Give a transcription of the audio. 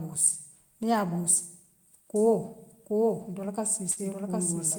buussi niŋ yaa buussi koo ntol ka siissee kuu niŋ wool la kunuŋ